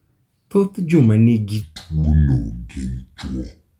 Thoth joma nigi tuwono gin chwo.